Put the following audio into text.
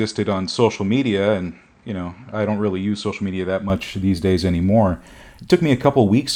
existed on social media and you know, I don't really use social media that much these days anymore. It took me a couple weeks